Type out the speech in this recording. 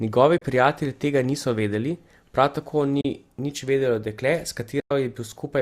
Njegovi prijatelji tega niso vedeli, prav tako ni nič vedelo dekle, s katero je bil skupaj